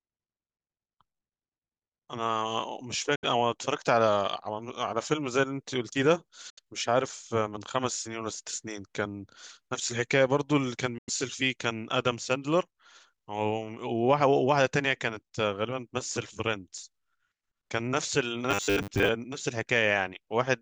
انا مش فاكر انا اتفرجت على على على فيلم زي اللي انت قلتيه ده مش عارف آه، من خمس سنين ولا ست سنين كان نفس الحكايه برضو اللي كان بيمثل فيه كان ادم ساندلر و- وواحد- وواحده تانية كانت آه، غالبا بتمثل فريند كان نفس ال... نفس اللي انت نفس الحكايه يعني واحد